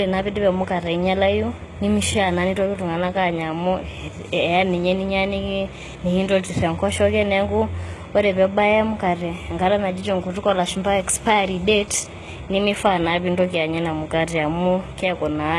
naa pee idip e mukate ainyialayu nimishia naa neitoki iltung`anak aanya amu, eya ninye ninyia nikintotir enkoshoke niaku ore pee ebaya emukate enkata naji te nkutuk oo lashumpa expiry date nimifaa naa nintoki anya ina mukate amu keaku naa